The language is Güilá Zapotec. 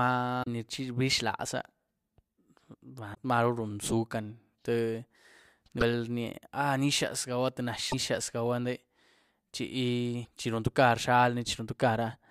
many ni rbiexlaza máruh run bzhug gan, tié nugwel rnié "ah nizhaz gawa tié nazh nizhaz gawa ndéh" chi runtucar zhialní, chi runtucar ah,